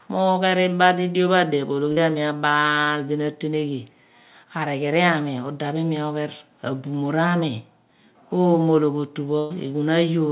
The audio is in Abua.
Mi ugher ina di dio ho adiphe pho di iloghi aami abaal bin ateneghi, arighiri aami udaph iimi ogher, abumbor aami, oomo ologhiotu pho eghun ayoor,